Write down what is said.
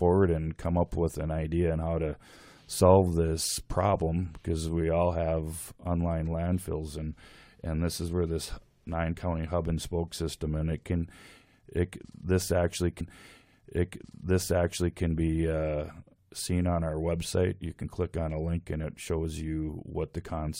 forward and come up with an idea on how to solve this problem because we all have unlined landfills and and this is where this nine county hub and spoke system and it can it this actually can be uh, seen on our website. You can click on a link and it shows you what the concept